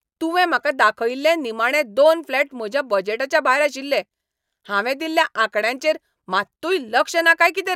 तुवें म्हाका दाखयिल्ले निमाणे दोन फ्लॅट म्हज्या बजेटाच्या भायर आशिल्ले. हांवें दिल्ल्या आंकड्यांचेर मात्तूय लक्ष ना काय कितें